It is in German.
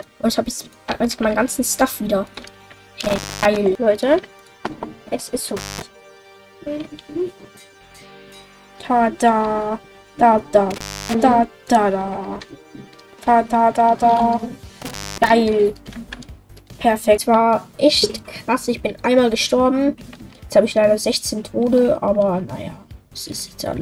Und ich habe jetzt also meinen ganzen Stuff wieder. geil. Leute, es ist soweit. Tada. da. Da da da da da. Ta da da da. Geil. Perfekt. war echt krass. Ich bin einmal gestorben. Jetzt habe ich leider 16 Tode, aber naja. Es ist jetzt ja